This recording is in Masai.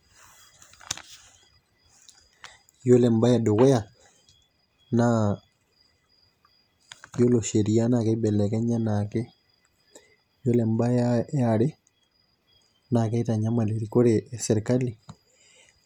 iyiolo ebae edukuya, naa iyiolo sheria naa kibelekenya anaake, iyiolo ebae yiare, naa kitanyamal erikore esirkali